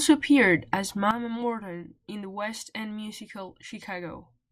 appeared as Mama Morton in the West End musical "Chicago".